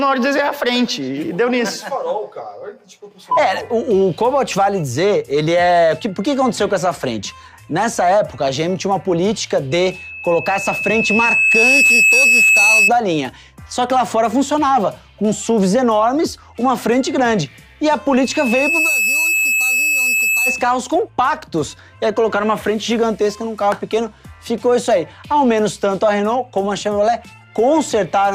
na hora de desenhar a frente. E tipo, deu tipo nisso. Tipo é, o, o, Cobalt, vale dizer, ele é. Que, por que aconteceu com essa frente? Nessa época, a GM tinha uma política de colocar essa frente marcante em todos os carros da linha. Só que lá fora funcionava, com SUVs enormes, uma frente grande. E a política veio para o Brasil onde se fazem, onde se faz carros compactos. E aí colocaram uma frente gigantesca num carro pequeno. Ficou isso aí. Ao menos tanto a Renault como a Chevrolet consertaram